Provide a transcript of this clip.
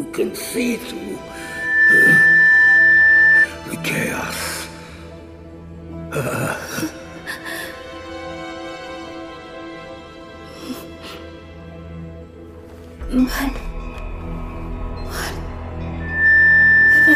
who can see through uh, the chaos. Uh, What? What? If I